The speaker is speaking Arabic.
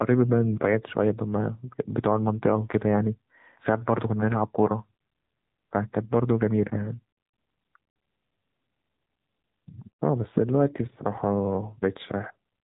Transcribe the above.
قريب من بعيد شوية اللي هما بتوع المنطقة وكده يعني ساعات برضه كنا نلعب كورة فكانت برضه جميلة يعني. اه بس دلوقتي الصراحة مبقتش